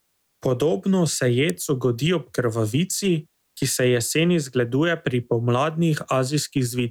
Podobno se jedcu godi ob krvavici, ki se jeseni zgleduje pri pomladnih azijskih